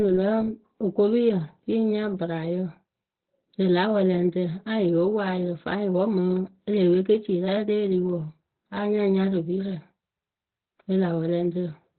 lǝ okopiyǝ yɨŋ nya bɨrrayǝnrɨ lah wɛɛlɛŋrǝ anyɩŋ yo poŋ ayɩrɩ fwanyɩ wǝ́ mɨŋ e lee pe ke ci rɛ le eri wǝǝ a nya nyarɨpirǝ rɨ lä wɛlɛŋrǝ.